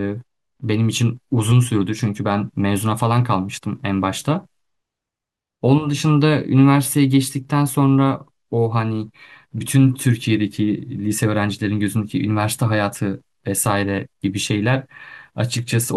benim için uzun sürdü. Çünkü ben mezuna falan kalmıştım en başta. Onun dışında üniversiteye geçtikten sonra o hani bütün Türkiye'deki lise öğrencilerin gözündeki üniversite hayatı vesaire gibi şeyler açıkçası